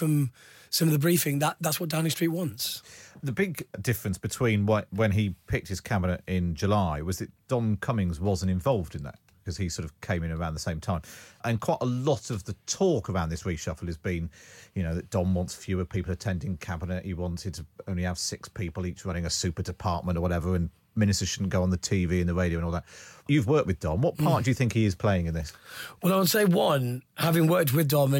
from some of the briefing that that's what Downing Street wants. The big difference between what, when he picked his cabinet in July was that Dom Cummings wasn't involved in that because he sort of came in around the same time. And quite a lot of the talk around this reshuffle has been, you know, that Dom wants fewer people attending cabinet. He wanted to only have six people each running a super department or whatever, and ministers shouldn't go on the TV and the radio and all that. You've worked with Dom. What part mm. do you think he is playing in this? Well, I would say one, having worked with Dom,